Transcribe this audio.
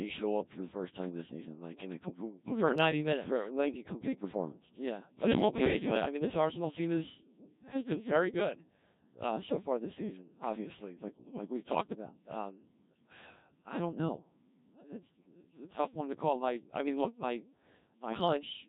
show up for the first time this season, like in a comp- put for a, com- ninety minutes for a ninety complete performance. Yeah, but be it won't be easy. Time. I mean, this Arsenal team is has been very good uh, so far this season. Obviously, like like we've talked about. Um, I don't know. It's it's a tough one to call. My I mean, look, my my hunch